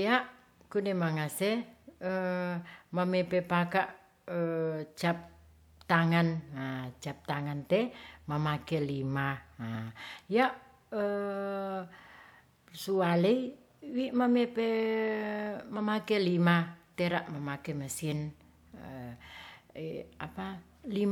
ya kune mangase mamey pe paka' cap tangan, cap tangan te mamake lima. Ya' sualey wi' mamepei mamake lima tera mamake mesin